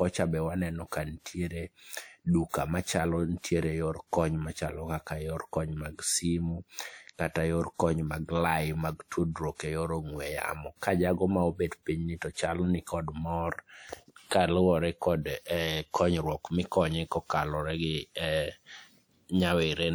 kocha be waneno ka nitiere duka machalo nitiere kony machalo kaka kony mag simu kata yor kony mag lai mag tudruok e yor ongue yamo ka jago ma obet pinyni to chalo ni kod mor kaluwore kod konyruok mikonye go kokalore gi nyawere